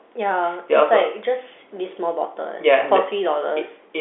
yeah it's like just this small bottle eh for three dollars